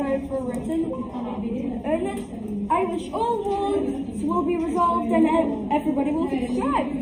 right for written. Ernest, I wish all wounds will be resolved and everybody will subscribe,